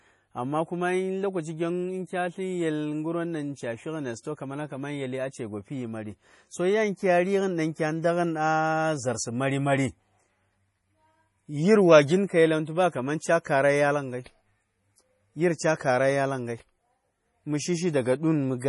amma kuma lokaci gwon kyasəŋ yeli gərwon ɗaŋ ca fighen ka manda kə man yeli a ce goppi yi mari. so yan kya ri:ghən kya nda ŋəni a zaarsə mari-mari, yir wa, gin kayel kaman ca: kara ni yelŋən ŋai. mə shishi daga dwun mə ga